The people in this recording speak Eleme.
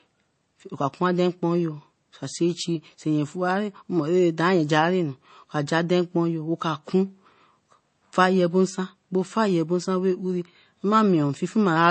oka kun adenkpoo yo oka seer achi, efueri da yen jairi oka jar adenpoor, oka kun fire bosen ra ouri maye ra mi oo ra